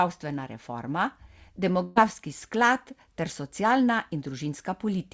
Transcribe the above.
zdravstvena reforma, demografski sklad ter socialna in družinska politika.